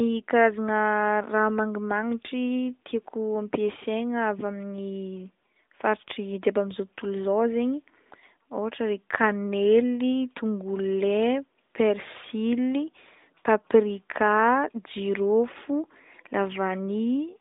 Ny karazagna raha mangimagnitry tiako ampiasaigna avy avy amin'ny faritry jiaby am'zao tontolo zao zaigny ôhatra ry kanely, tongolo lay, persily, paprika, jirôfo, lavany